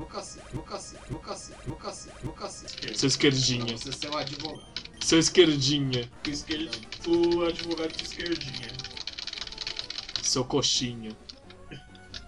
advocacia. esquerda. Seu esquerdinha. Não, você é um advogado. Seu esquerdinha. O, o advogado de esquerdinha. Seu coxinho.